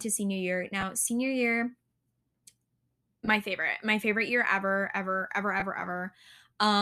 senior year, now, senior year, my favorite, my favorite year ever, ever, ever, ever, ever.